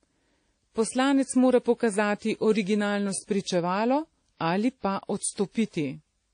Poslanec mora pokazati originalno spričevalo ali pa odstopiti.